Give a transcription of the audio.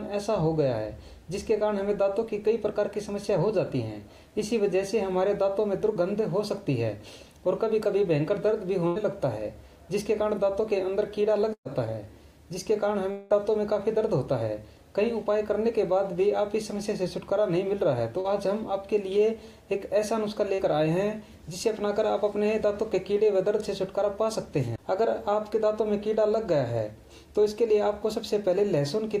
ऐसा हो गया है जिसके कारण हमें दांतों की कई प्रकार की समस्या हो जाती हैं इसी वजह से हमारे दांतों में दुर्गंध हो सकती है और कभी कभी भयंकर दर्द भी होने लगता है जिसके कारण दांतों के अंदर कीड़ा लग जाता है जिसके कारण हमें दांतों में काफ़ी दर्द होता है कई उपाय करने के बाद भी आप इस समस्या से छुटकारा नहीं मिल रहा है तो आज हम आपके लिए एक ऐसा नुस्खा लेकर आए हैं जिसे अपनाकर आप अपने दांतों के कीड़े व दर्द से छुटकारा पा सकते हैं अगर आपके दांतों में कीड़ा लग गया है तो इसके लिए आपको सबसे पहले लहसुन की